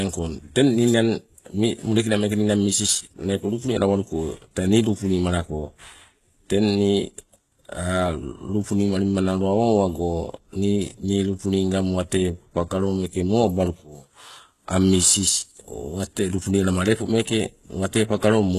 naiangko, teng ninang ni meeke mudekina ninang misis lepo lupuni alawaluko tee ni lupuni malako. Teng ni lupuni malima nalo awa owago nii ngang lupuni pagalo wate mo abaluko ang misis lupuni alama wate lepo pagalo mo